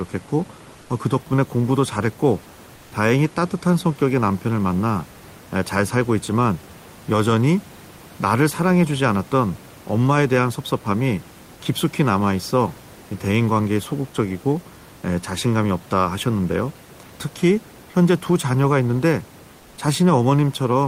노력했고 어, 그 덕분에 공부도 잘했고 다행히 따뜻한 성격의 남편을 만나 잘 살고 있지만 여전히 나를 사랑해주지 않았던 엄마에 대한 섭섭함이 깊숙이 남아 있어 대인 관계에 소극적이고 자신감이 없다 하셨는데요. 특히 현재 두 자녀가 있는데 자신의 어머님처럼